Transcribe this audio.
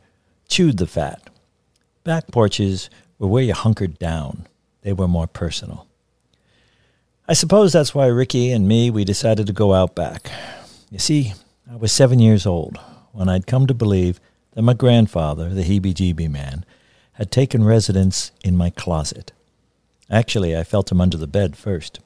chewed the fat. Back porches were where you hunkered down. They were more personal. I suppose that's why Ricky and me we decided to go out back. You see, I was seven years old when I'd come to believe that my grandfather, the heebie jeebie man, had taken residence in my closet. Actually, I felt him under the bed first.